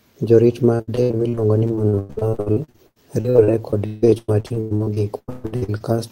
Jorit mag del miluongo ni 'monoclonal' riwore kod chuech matindo mogik mag del kasto